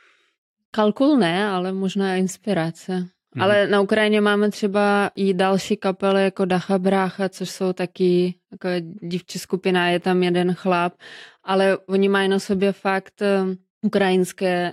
Kalkul ne, ale možná inspirace. Hmm. Ale na Ukrajině máme třeba i další kapely jako Dacha Brácha, což jsou taky jako dívčí skupina, je tam jeden chlap, ale oni mají na sobě fakt eh, ukrajinské